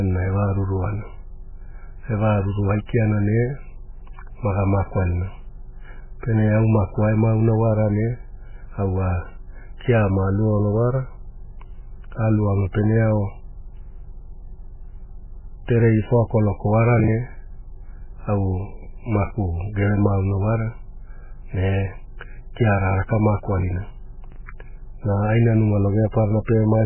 eva ruruana eva ruru aikiana ne maga mako alina pene au maku ae mauna wara ne auwa kia ma aluaona wara aluaona pene ao terei foa koloku wara ne au maku ge mauna wara ne kiara araka mako alina na aina numa logeaparana pe mae